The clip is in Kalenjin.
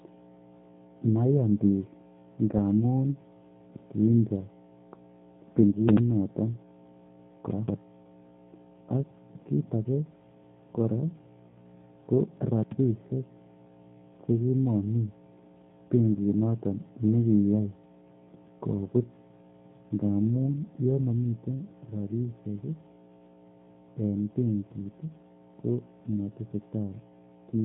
mayan biik ngamun kiimpya benginoto. Ak kiit age kora ko rabishek chekimokomi benginoto ne kiyai kobut ngamun yon momiten rabishek en bengit komatesetai kiy.